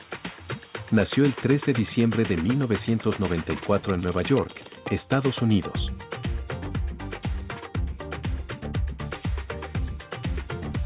Nació el 3 de diciembre de 1994 en Nueva York, Estados Unidos.